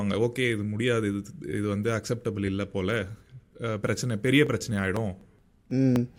okay இது முடியாது இது இது வந்து அக்செப்டபிள் இல்லை போல் பிரச்சனை பெரிய பிரச்சனை ஆகிடும்